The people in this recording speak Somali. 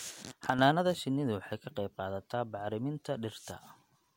Xannaanada shinnidu waxay ka qayb qaadataa bacriminta dhirta.